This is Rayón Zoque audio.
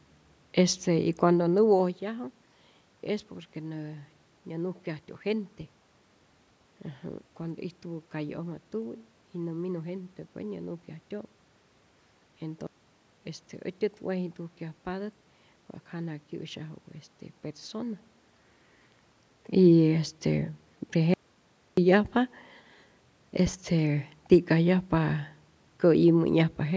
este y cuando nä wojyaju es por que nä nujkyajtyo' gente, äjä' cuando ijtupä calle'oj je tuwi y nä minu gente pue nya nujkyajtyo'u, entonces este äjtyät wejintujkyajpatät wa'k jana kya'syaju este persona y este tejenä' nyäktyäyajpa, este ti'kajyajpa kä'yi mä'nyajpa,